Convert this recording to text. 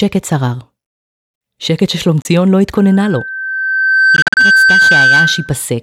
שקט שרר. שקט ששלומציון לא התכוננה לו. היא רק רצתה שהרעש ייפסק,